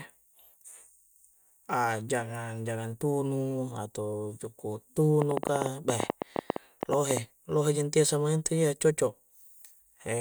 a' jangang, jangang tunu' atau juku' tunu' kah beh, lohe, lohe injo' samaing intu' ya cocok'